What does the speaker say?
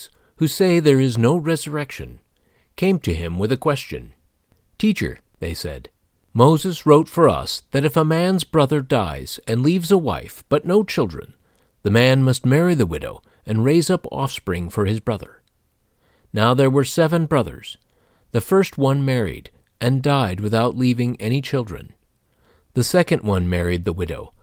who say there is no resurrection, came to him with a question. Teacher, they said, Moses wrote for us that if a man's brother dies and leaves a wife but no children, the man must marry the widow and raise up offspring for his brother. Now there were seven brothers. The first one married and died without leaving any children. The second one married the widow,